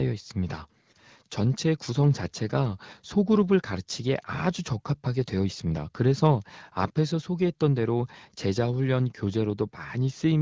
있습니다. 전체 구성 자체가 소그룹을 가르치기에 아주 적합하게 되어 있습니다. 그래서 앞에서 소개했던 대로 제자 훈련 교재로도 많이 쓰임을